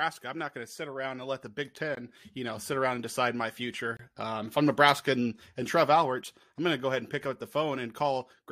Nebraska, I'm not going to sit around and let the Big Ten, you know, sit around and decide my future. Um, if I'm Nebraska and, and Trev Alberts, I'm going to go ahead and pick up the phone and call